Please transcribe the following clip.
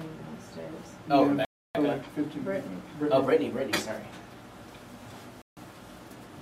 name downstairs? Oh, Yeah, Rebecca. like Fifteen. Brittany. Oh, Brittany, Brittany, sorry.